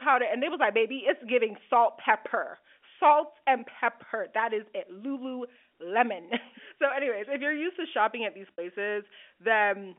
powder. And they was like, baby, it's giving salt, pepper, salt and pepper. That is it. Lulu lemon. so anyways, if you're used to shopping at these places, then